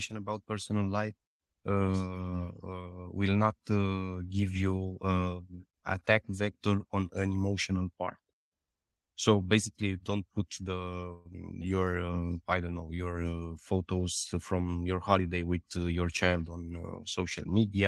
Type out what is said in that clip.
about personal life uh, uh, will not uh, give you attack vector on an emotional part. So basically, don't put the mm, your uh, I don't know your uh, photos from your holiday with uh, your child on uh, social media.